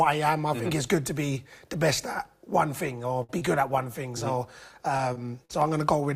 what I am. I think mm-hmm. it's good to be the best at one thing or be good at one thing. So, mm-hmm. um, so I'm going to go with